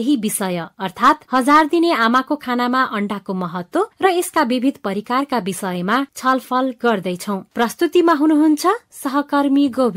यही विषय अर्थात् हजार दिने आमाको खानामा अण्डाको महत्व र यसका विविध परिकारका विषयमा छलफल गर्दैछौ प्रस्तुतिमा हुनुहुन्छ सहकर्मी